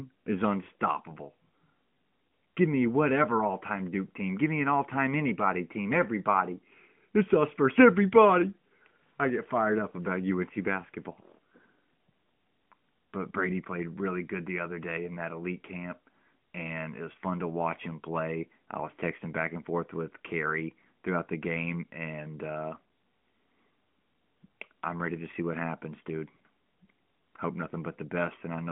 is unstoppable. Give me whatever all time Duke team. Give me an all time anybody team. Everybody. It's us versus everybody. I get fired up about UNC basketball. But Brady played really good the other day in that elite camp, and it was fun to watch him play. I was texting back and forth with Carrie throughout the game, and uh, I'm ready to see what happens, dude. Hope nothing but the best, and I know